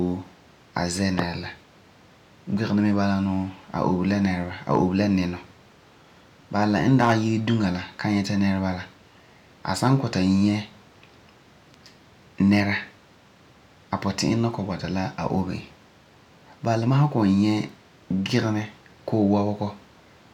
ta nyɛ nɛra a puti'irɛ ni dɛna la a obe nɛra la. Bala la mam san ni nyɛ wɔbegɔ bii gigenɛ, fu